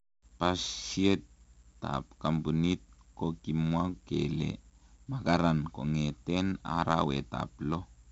pashiet ap kampunit kokimwa kele makaran kongeten arawat ab lo.